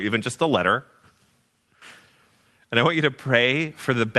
even just the letter. And I want you to pray for the